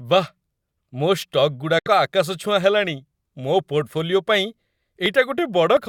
ବାଃ, ମୋ' ଷ୍ଟକ୍‌ଗୁଡ଼ାକ ଆକାଶଛୁଆଁ ହେଲାଣି! ମୋ ପୋର୍ଟଫୋଲିଓ ପାଇଁ ଏଇଟା ଗୋଟେ ବଡ଼